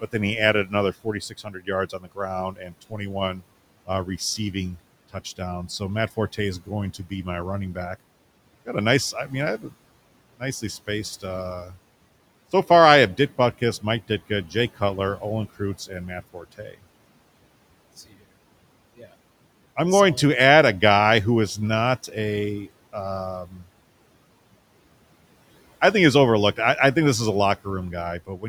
but then he added another 4,600 yards on the ground and 21 uh, receiving touchdowns. So Matt Forte is going to be my running back. Got a nice, I mean, I have a nicely spaced. Uh, so far, I have Dick Butkus, Mike Ditka, Jay Cutler, Olin Kreutz, and Matt Forte. Let's see here. Oh yeah. I'm going to add a guy who is not a. Um, I think he's overlooked. I, I think this is a locker room guy, but when